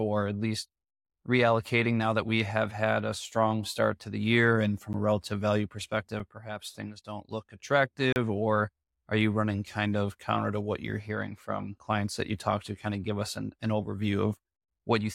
or at least reallocating now that we have had a strong start to the year and from a relative value perspective perhaps things don't look attractive or are you running kind of counter to what you're hearing from clients that you talk to kind of give us an, an overview of what you